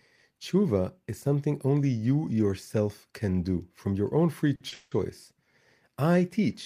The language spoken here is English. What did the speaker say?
Tshuva is something only you yourself can do from your own free choice. I teach,